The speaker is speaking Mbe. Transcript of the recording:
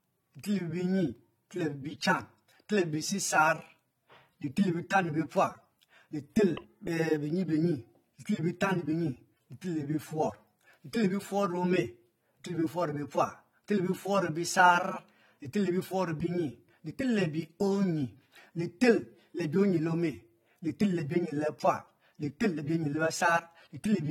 litel le binyi litel le bichan ltel le bisisar litel le bitanyi bipaual litel le benyi benyi litel le bitanyi bipual litel le bifuor litel litel le biguor ome litel le buffuor bipual lite le biffuor bisar litel le bifuon binyi litel le bifuor bichan litel le bifouor bisisar litel le bifuor bitanyi bipual, litel le be bifuor benyi benyi litel le